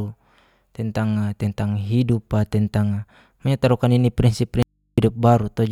tentang hidup la, tentang me tarukan ini prinsip-prinsip hidup baru to